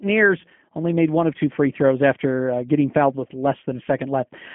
Mountaineers only made one of two free throws after uh, getting fouled with less than a second left.